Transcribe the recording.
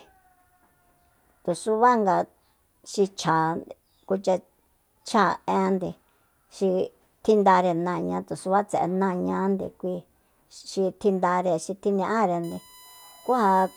tusubá nga xi chja kucha cháa'ánde xi tjindare náañá tusuba tse'e náañá kui xi tjindare xi tji ña'árende ku ja